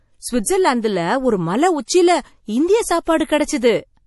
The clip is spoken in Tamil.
சுவிட்சர்லாந்துல ஒரு மலை உச்சியில இந்திய சாப்பாடு கிடைச்சது!